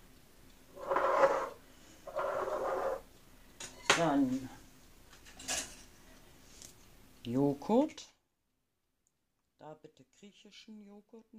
Dann Joghurt. Da bitte griechischen Joghurt